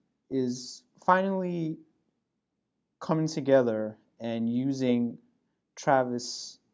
is finally coming together and using Travis